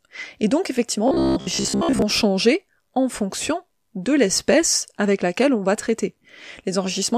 Et donc effectivement, nos enrichissements, ils vont changer en fonction de l'espèce avec laquelle on va traiter. Les enrichissements,